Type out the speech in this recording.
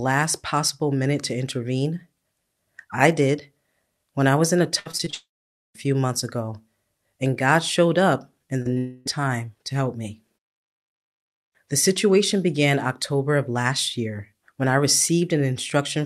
last possible minute to intervene? I did when I was in a tough situation few months ago, and God showed up in the nick time to help me. The situation began October of last year when I received an instruction